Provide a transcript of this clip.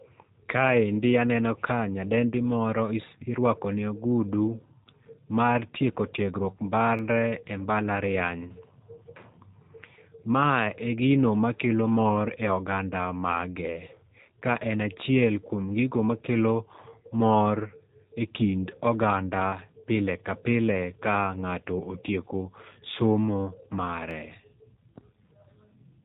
Kaendi aneno ka nyadendi moro irwako ne ogudu, mar tieko tiegruok mare e mbalariany ma e gino ma kelo mor e oganda mage. Ka en achiel kuom gigo makelo mor, e kind oganda pile kapile ka ng'ato otieko, somo mare